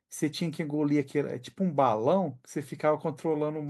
você tinha que engolir aquele. É tipo um balão, que você ficava controlando o